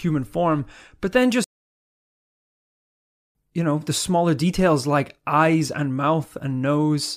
human form, but then just you know the smaller details like eyes and mouth and nose.